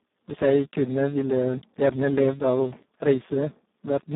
Hvis jeg kunne, ville jeg gjerne levd av å reise verden